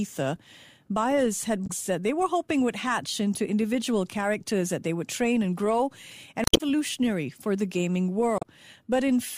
Ether. Buyers had eggs that they were hoping would hatch into individual characters that they would train and grow and revolutionary for the gaming world. But in